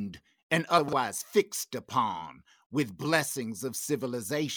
and otherwise fixed upon with blessings of civilization.